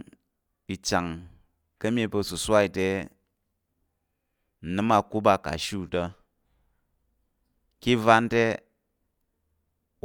chang ka̱ mi pa̱ sosai te, nə́m akup kashu te, ka̱ ivan te